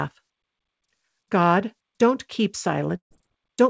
God, don't keep silent. Don't